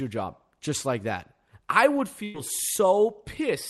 your job just like that i would feel so pissed